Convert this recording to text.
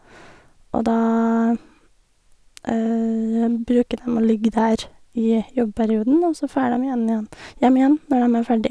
Og da bruker dem å ligge der i jobbperioden, og så fær dem igjen igjen hjem igjen når dem er ferdig.